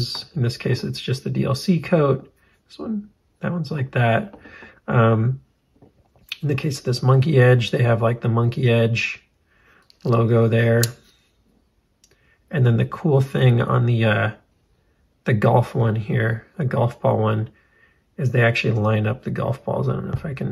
In this case, it's just the DLC coat. This one, that one's like that. Um, in the case of this Monkey Edge, they have like the Monkey Edge logo there. And then the cool thing on the uh, the golf one here, the golf ball one, is they actually line up the golf balls. I don't know if I can